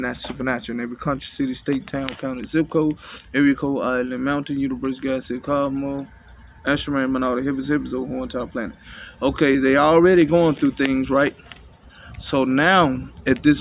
natural supernatural in every country, city, state, town, county, zip code, area code, island, mountain, universe, galaxy, cosmos, ashram, and all the hippies, hippies over on top planet. Okay, they already going through things, right? So now, at this